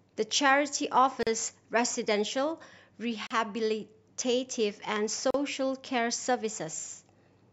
the charity offers residential rehabilitative and social care services